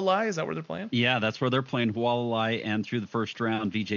Is that where they're playing? Yeah, that's where they're playing Hualalai. And through the first round, Vijay